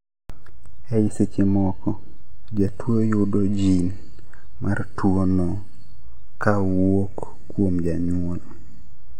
Ei sechemoko, jatuo yudo gene mar tuo no kawuok kuom janyuol